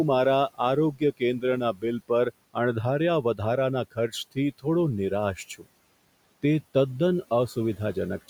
મારા આરોગ્ય કેન્દ્રના બિલ પર અણધાર્યા વધારાના ખર્ચથી થોડો નિરાશ છું, તે તદ્દન અસુવિધાજનક